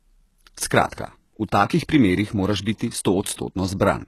Skratka, v takih primerih moraš biti stoodstotno zbran.